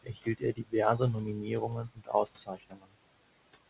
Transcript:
erhielt er diverse Nominierungen und Auszeichnungen.